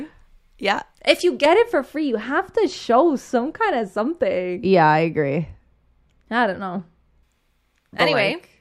Yeah. If you get it for free, you have to show some kind of something. Yeah, I agree. I don't know. But anyway, like...